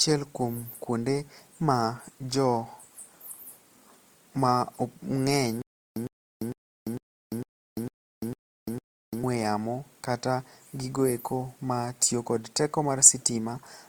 achiel kuom kuonde ma jomang'eny ong'we yamo kata gigoeko matiyo kod teko mar sitima